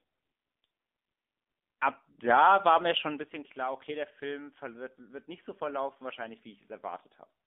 ab da war mir schon ein bisschen klar, okay, der Film wird, wird nicht so verlaufen wahrscheinlich, wie ich es erwartet habe